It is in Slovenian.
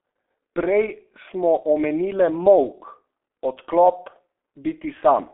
Prej smo omenile molk, odklop, biti sam